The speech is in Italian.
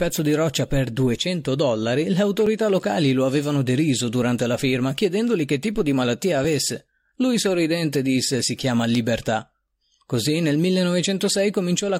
pezzo di roccia per 200 dollari, le autorità locali lo avevano deriso durante la firma, chiedendogli che tipo di malattia avesse. Lui sorridente disse si chiama libertà. Così nel 1906 cominciò la